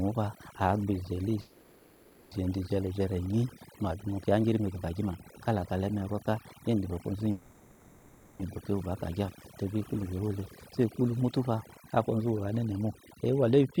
pa aba iyela yedo iqyela igyerenyi ngau kiya ngi rimo ikagyi ma kala ka leme hu kaku yede bɔkɔ ozu inyigyi boko ewo bakagyi awu gba ekulu be wule so ekulu mutu pa aku oluwu gba anene me əale eyi